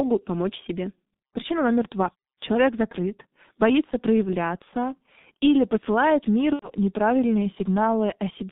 помочь себе. Причина номер два. Человек закрыт, боится проявляться или посылает миру неправильные сигналы о себе.